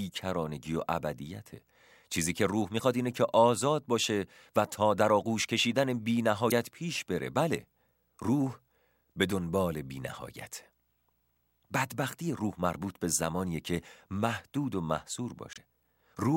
بیکرانگی و ابدیته. چیزی که روح میخواد اینه که آزاد باشه و تا در آغوش کشیدن بی نهایت پیش بره. بله، روح به دنبال بی نهایته. بدبختی روح مربوط به زمانیه که محدود و محصور باشه. روح